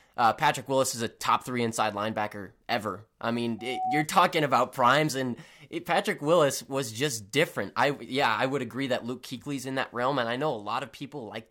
uh, Patrick Willis is a top three inside linebacker ever. I mean, it, you're talking about primes, and it, Patrick Willis was just different. I yeah, I would agree that Luke Kuechly's in that realm, and I know a lot of people like